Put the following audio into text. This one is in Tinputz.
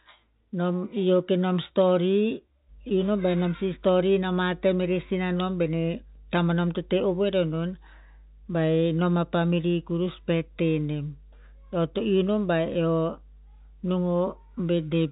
Nom ihio ke nom stori, iu ba enom si stori ina ma tem ere sina nom bene tamanom to te ovoe ro enon. Ba enom a family te kurus pet tenem. Eo to iu no ba e eo nung o bet dei